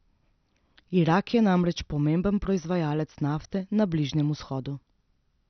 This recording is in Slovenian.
Irak je namreč pomemben proizvajalec nafte na Bližnjem vzhodu.